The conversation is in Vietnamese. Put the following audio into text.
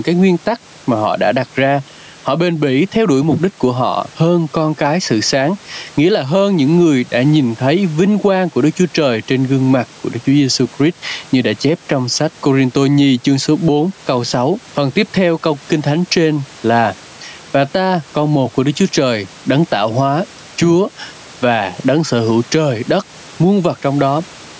cái nguyên tắc mà họ đã đặt ra. Họ bền bỉ theo đuổi mục đích của họ hơn con cái sự sáng, nghĩa là hơn những người đã nhìn thấy vinh quang của Đức Chúa Trời trên gương mặt của Đức Chúa Giêsu Christ như đã chép trong sách Corinto nhì chương số 4 câu 6. Phần tiếp theo câu Kinh Thánh trên là và ta con một của Đức Chúa Trời, đấng tạo hóa, Chúa và đấng sở hữu trời, đất, muôn vật trong đó,